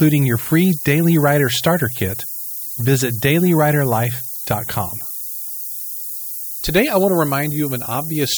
including your free Daily Writer Starter Kit, visit dailywriterlife.com. Today, I want to remind you of an obvious